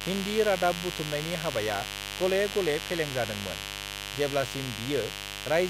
हिन्दी रादाब बुथुमनायनि हाबाया गले-गले फेलें जादोंमोन, जेब्लासिम बेयो